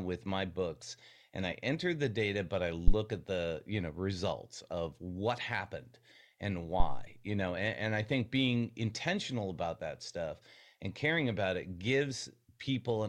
with my books and I enter the data, but I look at the you know results of what happened and why, you know, and, and I think being intentional about that stuff and caring about it gives people an